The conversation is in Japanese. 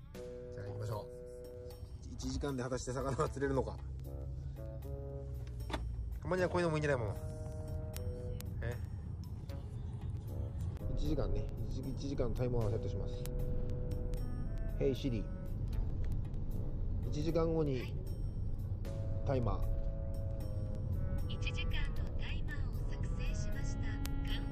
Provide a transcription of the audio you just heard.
ゃあ行きましょう1時間で果たして魚が釣れるのかたまにはこういうのもいいんじゃないママえ1時間ね 1, 1時間タイムーをセットします Hey Siri1 時間後にタイマー時間タイマーを作成しましたい